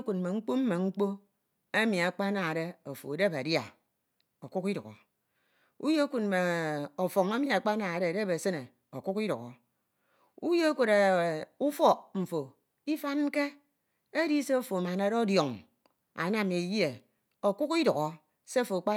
mme mkpo, mme mkpo emi akpan ade ofo edep okuk idukhọ, iyekuñ mme- e- e ọfañ enu akpanade ofo edep okuk idukhọ iyekude e ufọk mfo iyanke edi se ofo amanade odioñ aname eye ọkuk idukhọ se ofo